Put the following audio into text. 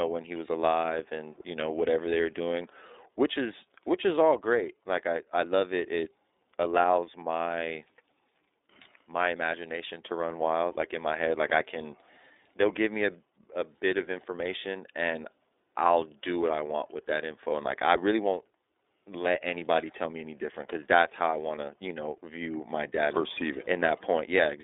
when he was alive and you know whatever they were doing, which is which is all great. Like I I love it. It allows my my imagination to run wild. Like in my head, like I can. They'll give me a a bit of information and I'll do what I want with that info. And like I really won't let anybody tell me any different because that's how I want to, you know, view my dad. Perceive in, it in that point. Yeah,